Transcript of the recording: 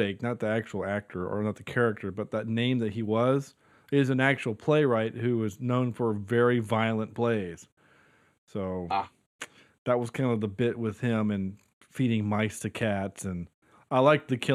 not the actual actor or not the character, but that name that he was, is an actual playwright who is known for very violent plays. So ah. that was kind of the bit with him and feeding mice to cats, and I liked the